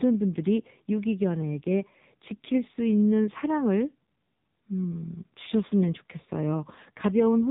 분들이 유기견에게 지킬 수 있는 사랑을 음, 주셨으면 좋겠어요. 가벼운